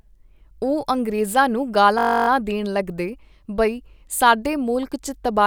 ਉਹ ਅੰਗਰੇਜ਼ਾਂ ਨੂੰ ਗਾਲ੍ਹਾਂ ਦੇਣ ਲੱਗਦੇ ਬਈ ਸਾਡੇ ਮੁਲਕ ਚ ਤਬਾਹੀ